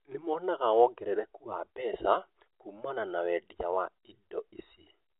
nĩ monaga wongerereku wa mbeca kũmana na wendia wa indi ici,